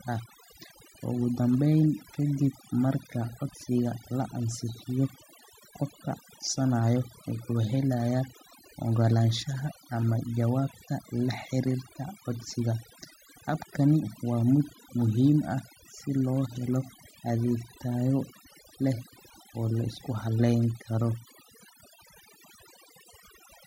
iyo baaritaan, wuxuu helaaya ogolashaha, su loo helo adeeg tayo leh oo laisku haleen Karo.